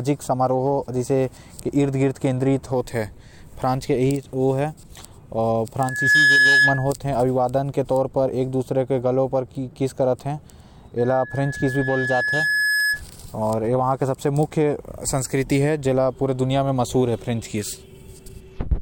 वाइन भी रहते।